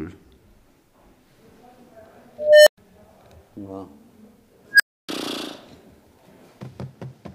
Ja.